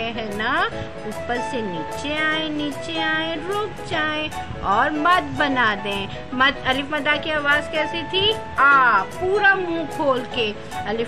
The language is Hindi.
है ना ऊपर से नीचे आए नीचे आए रुक जाए और मत बना दें मत अलिफ मदा की आवाज़ कैसी थी आ पूरा मुंह खोल के अलिफ